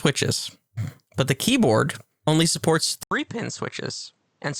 switches, but the keyboard only supports three pin switches. And